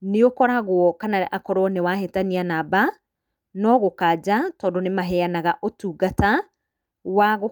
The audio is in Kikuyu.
nĩ ũkoragwo kana akorwo nĩ wahĩtania namba no gũkanja to nĩ maheanaga ũtungata wa